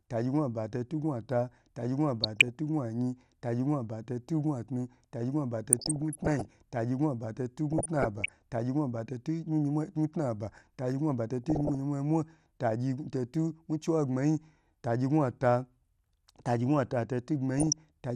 tagyi gwaba to ta gwata tagyi gwaba totongwa ay tagyi tagyi chegbmayi tagyi che aba tagyi che at tatgy